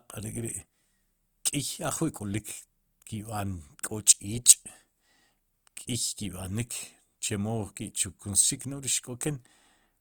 are'kri'ajwi'k'olik ki'b'aan k'o ch'iich'kiy ki'b'anik chemo kichkunxik ek'ri xk'oken